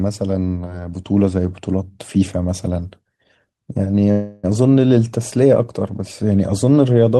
مثلا بطولة زي بطولات فيفا مثلا يعني أظن للتسلية أكتر بس يعني أظن الرياضات